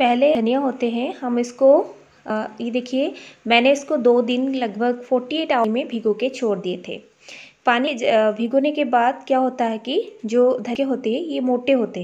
पहले धनिया होते हैं हम इसको ये देखिए मैंने इसको दो दिन लगभग फोर्टी एट में भिगो के छोड़ दिए थे पानी भिगोने के बाद क्या होता है कि जो धनिया छिलके होते हैं ये मोटे होते